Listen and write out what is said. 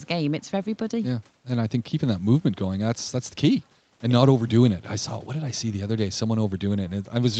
game. It's for everybody. Yeah and I think keeping that movement going that's that's the key. And not overdoing it. I saw what did I see the other day? Someone overdoing it, and I was